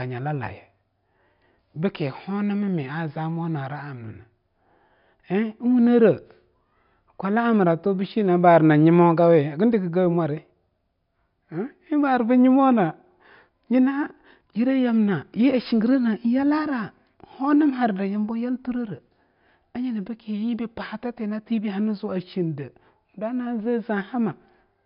lalaye bke honammi a zamuwa nara'amnna n'wunere kwalaamira ato bshinwa bba ar na nyimmawa gawi hagandikgawi mwari? a eing ba ar bnyimona nyina yireyamna yi a shinreneh eing yalara ka honamharnda yambou yalturere a'nyina bke eingbei pahatate na tibei hanziu a shinde mdwa na ze'ea a zinhama